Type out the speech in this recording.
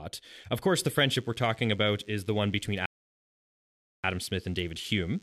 thought? Of course, the friendship we're talking about is the one between Adam Smith and David Hume.